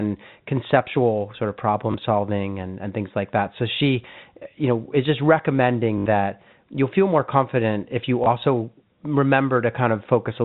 conceptual sort of problem solving and, and things like that so she you know is just recommending that you'll feel more confident if you also remember to kind of focus a